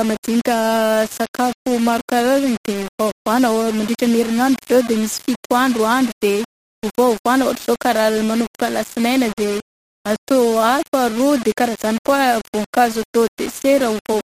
madinika sakafo maro karazany de ovaovana ô- mandritra ny herinandro zao de misy fito andro andro de ovaovagna ohatra zao karaha manomboka lasinaina de atao afa ro de karaha zagny kôa vaonkazo atao desera ôvaovagna